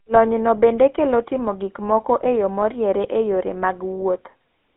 Lony no bende kelo timo gok moko e yoo moriere e yore mag wuoth.